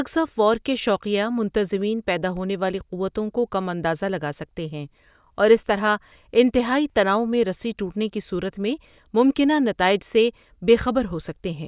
Tugs of war کے شوقیہ منتظمین پیدا ہونے والی قوتوں کو کم اندازہ لگا سکتے ہیں اور اس طرح انتہائی تناؤ میں رسی ٹوٹنے کی صورت میں ممکنہ نتائج سے بے خبر ہو سکتے ہیں۔